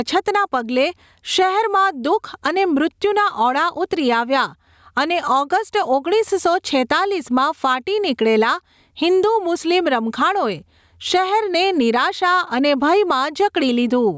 અછતના પગલે શહેરમાં દુઃખ અને મૃત્યુના ઓળા ઊતરી આવ્યા અને ઑગસ્ટ ઓગણીસો છેતાલીસમાં ફાટી નીકળેલા હિન્દુ મુસ્લિમ રમખાણોએ શહેરને નિરાશા અને ભયમાં જકડી લીધું.